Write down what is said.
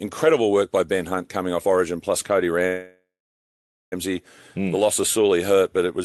incredible work by Ben Hunt coming off Origin, plus Cody Ramsey. Mm. The loss of Sully hurt, but it was